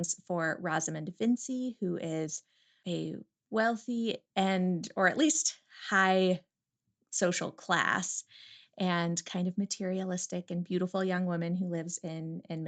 for Rosamond Vincy, who is a wealthy and, or at least high social class and kind of materialistic and beautiful young woman who lives in in